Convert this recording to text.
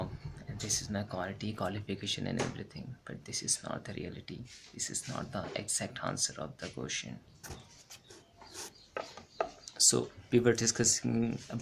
this is my quality qualification and everything but this is not the reality this is not the exact answer of the question so we were discussing